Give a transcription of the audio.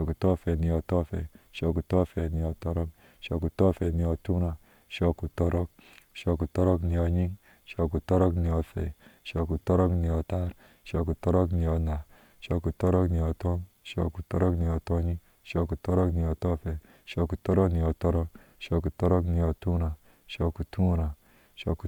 niyɔɔ tɔfei shukufei niyɔɔ tɔrɔkshukutɔfei niyɔɔ túrá, shukutɔrɔk shukubrɔk niyɔɔ niyiŋshou utɔrɔk niyɔɔ afei, shukobrɔk niyɔɔl atar shuku tɔrɔk niyɔɔ ana, shukubrɔk niyɔɔ atɔɔ shukutɔrɔk niyɔɔ tɔnyiŋ shukutɔrɔk niyɔɔ tɔfei, shukutɔrɔk niyɔɔ tɔrɔk shukutɔrɔk niyɔɔ tura shukutura,